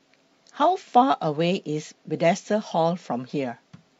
How Far away IS Bethesda Hall from here